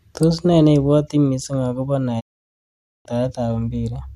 Tos ne neibwoti missing akobo naet wirtaet ab mpiret.